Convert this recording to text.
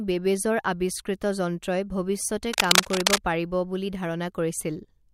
বেবেজৰ আৱিষ্কৃত যন্ত্ৰই ভৱিষ্যতে কাম কৰিব পাৰিব বুলি ধাৰণা কৰিছিল